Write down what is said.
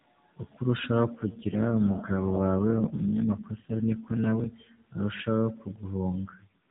Uko urushaho kugira umugabo wawe umunyamakosa niko nawe arushaho kuguhunga.